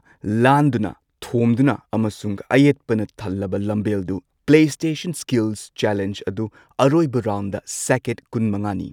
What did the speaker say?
ꯂꯥꯟꯗꯨꯅ, ꯊꯣꯝꯗꯨꯅ ꯑꯃꯁꯨꯡ ꯑꯌꯦꯠꯄꯅ ꯊꯜꯂꯕ ꯂꯝꯕꯦꯜꯗꯨ ꯄ꯭ꯂꯦꯁ꯭ꯇꯦꯁꯟ ꯁ꯭ꯀꯤꯜꯁ ꯆꯦꯂꯦꯟꯖ ꯑꯗꯨ ꯑꯔꯣꯏꯕ ꯔꯥꯎꯟꯗ ꯁꯦꯀꯦꯟ ꯀꯨꯟꯃꯉꯥꯅꯤ꯫